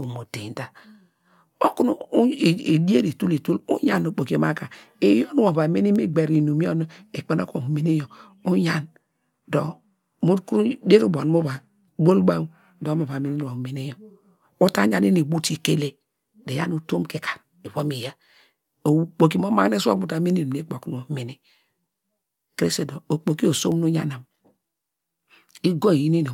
owei mor deiny da okunu edier itul itul, uyan okpoki yor ma ka iyor nu mu va mene imigber inum yor nu ikpen okunu wor mu mene yor uyan dor mu kuru deri ubo nu mu va bol baw dor mu va mene inum nu wor mu mene yor, uta yan te inum nu ibute ikel te dor iyaw nu utom kikar wa nu yia, okpoki mo magne su wor okum wor mu mene, krese dor okpoki yor osom nu yanam, igoiny iyo nu inum